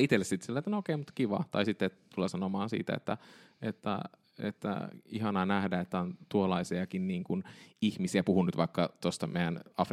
itselle sitten sillä, että no okei, okay, mutta kiva. Tai sitten tulee sanomaan siitä, että, että, että ihanaa nähdä, että on tuollaisiakin niin kuin ihmisiä. Puhun nyt vaikka tuosta meidän